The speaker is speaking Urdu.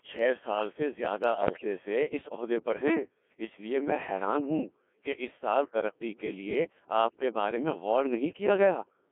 چھ سال سے زیادہ عرصے سے اس عہدے پر ہیں، اس لیے میں حیران ہوں کہ اس سال ترقی کے لیے آپ کے بارے میں غور نہیں کیا گیا۔